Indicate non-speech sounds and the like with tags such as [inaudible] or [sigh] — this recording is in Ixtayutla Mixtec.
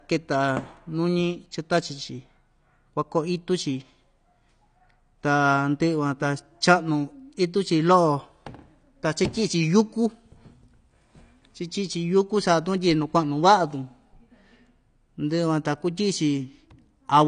keta [noise] nuñi chatachi‑chi kua‑koo itu‑chi ta ndɨ'ɨ van ta cha'nu itu‑chi lo'o [noise] ta chityi'i‑chi yúku chityi'i‑chi yúku cha'a‑tun tyi nukua'nu va'a‑tun ndɨ'ɨ van ta kutyi'i‑chi